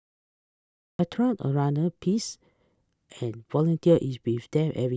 of runner pace and volunteer is with them every